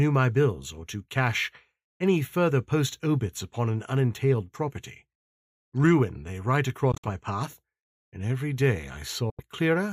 my bills or to cash any further post obits upon an unentailed property. Ruin lay right across my path, and every day I saw it clearer,